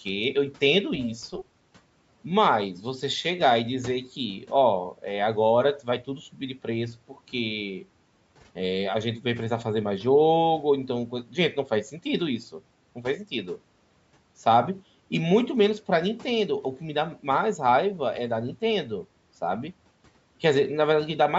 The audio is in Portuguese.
quê. Eu entendo isso, mas você chegar e dizer que, ó, é, agora vai tudo subir de preço porque é, a gente vai precisar fazer mais jogo, então... coisa- Gente, não faz sentido isso. Não faz sentido, sabe? E muito menos pra Nintendo. O que me dá mais raiva é da Nintendo, sabe? Quer dizer, na verdade, o que dá